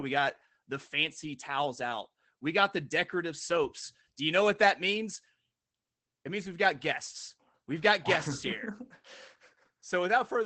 we got the fancy towels out, we got the decorative soaps. Do you know what that means? It means we've got guests. We've got guests here. so, without further